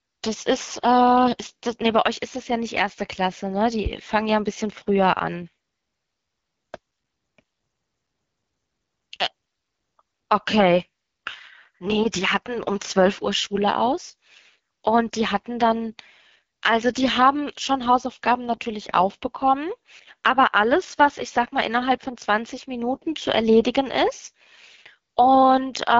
das ist, äh, ist das, nee, bei euch ist das ja nicht erste Klasse, ne? Die fangen ja ein bisschen früher an. Äh, okay. Nee, die hatten um 12 Uhr Schule aus und die hatten dann, also die haben schon Hausaufgaben natürlich aufbekommen, aber alles, was ich sag mal innerhalb von 20 Minuten zu erledigen ist, Und